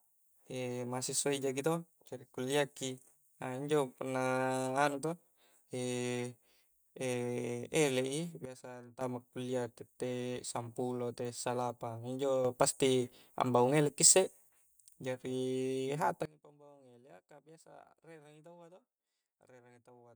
mahasiswa i jaki to, jari kullia ki injo punna anu to elek i biasa antama kullia tette sampulo tette salapang, injo pasti ambaung elekki isse jari hatangi pambaungang elek a ka biasa akrerangi taua toh akrerang i tua